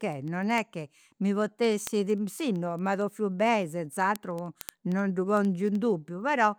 non est chi mi potessit, si no m'at 'ofiu beni senz'aturu, non ddu pongiu in dubbiu, però